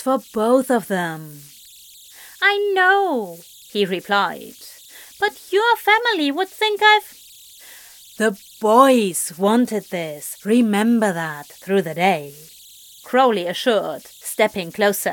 for both of them. I know, he replied. But your family would think I've. The boys wanted this. Remember that through the day. Crowley assured, stepping closer.